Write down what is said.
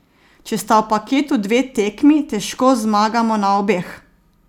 Če sta v paketu dve tekmi, težko zmagamo na obeh.